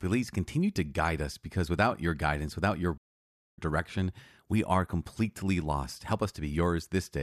please continue to guide us because without your guidance, without your direction, we are completely lost. Help us to be yours this day